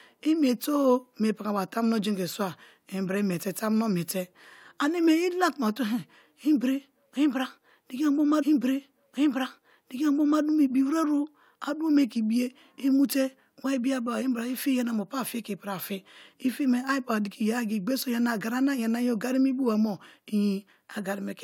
imiete-o me pakabo anga tamuno jeiri ke swa inbra imiete tamuno miete anenac i lara kuma inbre, inbra diki muma a dumo ibirolre o a dumo me ke ibiye waribio a beba inbra i fiye me a ibeba ya diki gbere so yana-a diki gari ane ayanaye, gari me i bu wa no ii a gari me ke